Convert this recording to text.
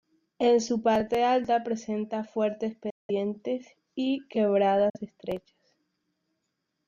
En su parte alta presenta fuertes pendientes y quebradas estrechas.